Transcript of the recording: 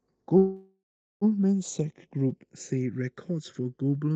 Goldman Sachs Group says records for global